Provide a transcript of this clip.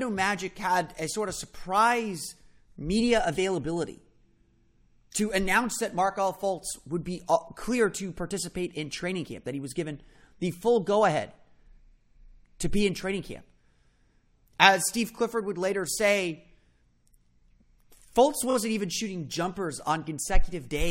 Magic had a sort of surprise media availability to announce that Markelle Fultz would be uh, clear to participate in training camp, that he was given the full go ahead to be in training camp. As Steve Clifford would later say, Fultz wasn't even shooting jumpers on consecutive